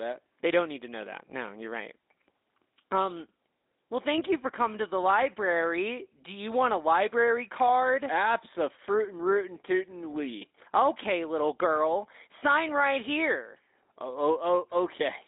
that. They don't need to know that. No, you're right. Um, well, thank you for coming to the library. Do you want a library card? Apps a fruitin' rootin' tootin' Lee. Okay, little girl. Sign right here. Oh, oh, oh, okay.